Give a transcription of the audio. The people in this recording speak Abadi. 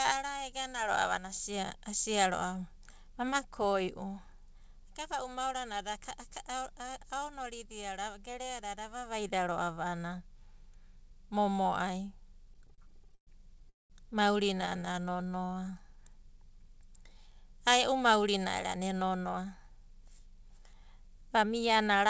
ara egana ro'ava a'ana asia ro'ava amakoi'u agava'una maoranada aonorida ro'ava, gere'adada avavaidia ro'ava a'ana e nonoa. Vamia a'ana